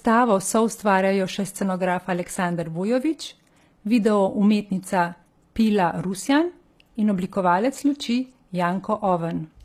Predstavo soustvarjajo še scenograf Aleksander Vujović, video umetnica Pila Rusjan in oblikovalec luči Janko Oven.